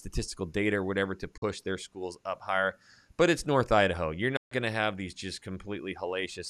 statistical data or whatever to push their schools up higher, but it's North Idaho. You're not going to have these just completely hellacious